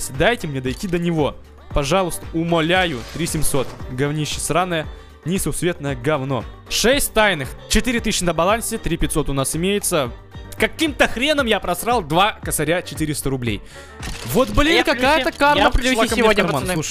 Дайте мне дойти до него. Пожалуйста, умоляю, 3700. Говнище сраное несусветное говно. 6 тайных, 4000 на балансе, 3500 у нас имеется. Каким-то хреном я просрал 2 косаря 400 рублей. Вот, блин, какая-то карма пришла ко мне сегодня, в карман, слушай.